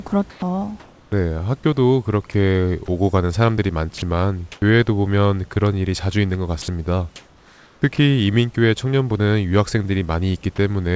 그렇죠. 네, 학교도 그렇게 오고 가는 사람들이 많지만, 교회도 보면 그런 일이 자주 있는 것 같습니다. 특히 이민교회 청년부는 유학생들이 많이 있기 때문에